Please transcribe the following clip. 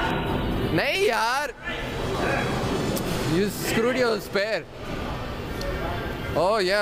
नहीं यार You screwed your spare. Oh yeah,